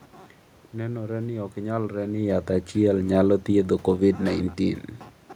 Nenore ni ok nyalre ni yath achiel nyalo thiedho Covid-19.